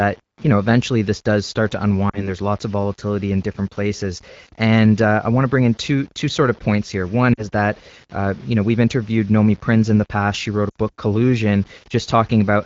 that you know, eventually this does start to unwind. There's lots of volatility in different places, and uh, I want to bring in two two sort of points here. One that uh, you know we've interviewed Nomi Prins in the past. She wrote a book, Collusion, just talking about